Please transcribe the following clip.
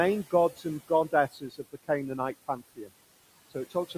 main gods and goddesses of the Canaanite pantheon. So it talks